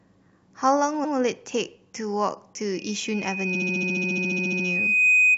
how long will it take to walk to Yishun Avenue